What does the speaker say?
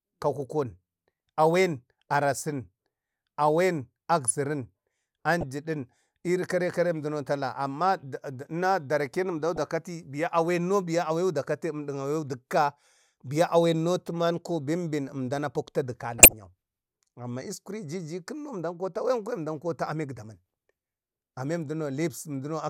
ka kukon, awen araso, awen agzarən, angədan iri karek femduna tala, amma dede tena daraken da kati awenno əmdaawey da kati dakka. Awennotiya da kati bembe əmdan na poktədu kalanyau, amma iskur ijijikin əmdan kotu awenno akotaŋ amek damən. amen dəno wata leaves